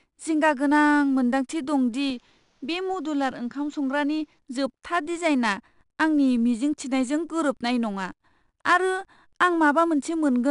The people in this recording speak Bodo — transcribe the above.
जिंगागोनां मोन्दांथि दं दि बे मदुलार ओंखाम संग्रानि जोबथा डिजाइनआ आंनि मिजिं थिजानायजों गोरोबनाय नङा, आरो आं माबा मोनसे मोनगोन,